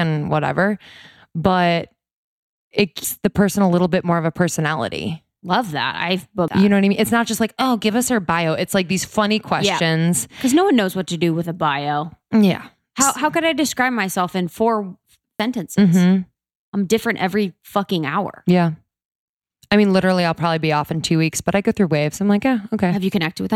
and whatever, but it gives the person a little bit more of a personality. Love that. I'm that. You know what I mean? It's not just like, oh, give us her bio. It's like these funny questions. Because yeah. no one knows what to do with a bio. Yeah. How how could I describe myself in four sentences? Mm-hmm. I'm different every fucking hour. Yeah. I mean, literally, I'll probably be off in two weeks, but I go through waves. I'm like, yeah, okay. Have you connected with